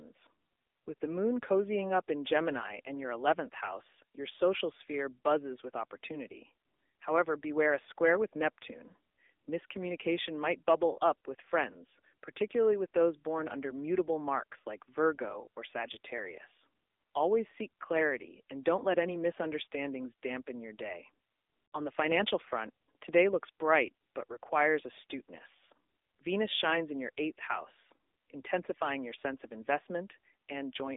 with the moon cozying up in Gemini and your 11th house, your social sphere buzzes with opportunity. However, beware a square with Neptune. Miscommunication might bubble up with friends, particularly with those born under mutable marks like Virgo or Sagittarius. Always seek clarity and don't let any misunderstandings dampen your day. On the financial front, today looks bright but requires astuteness. Venus shines in your eighth house, intensifying your sense of investment and joint